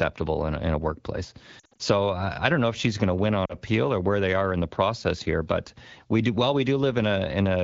acceptable in a, in a workplace so uh, I don't know if she's going to win on appeal or where they are in the process here. But we do, while we do live in a in a